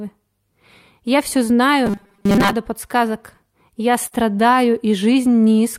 Я все знаю, не надо подсказок. Я страдаю, и жизнь не из